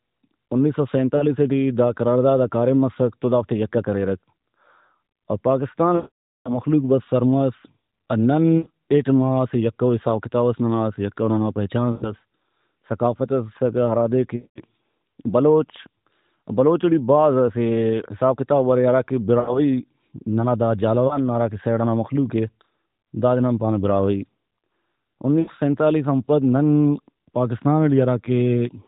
1947ٹی دا قرارداد کاریم مسک تو دافتے یکہ کریرک اور پاکستان مخلوق بس سر مس نن اے ٹائما اسہ یکہ او حساب کتابس ننا اس یکہ او ننا پہچانس اس ثقافت ئس اسکہ ہرادے کہ بلوچ بلوچ ٹی بھاز اسہ حساب کتاب ارے ہراکہ براہوئی ننا دا جہلاوان نا ہراکہ سیڈ ئنا مخلوقے دادے نن پانہ براہوئی۔1947آن پد نن پاکستان ٹی ہراکہ